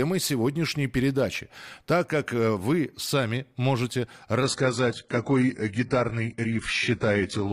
темой сегодняшней передачи. Так как э, вы сами можете рассказать, какой гитарный риф считаете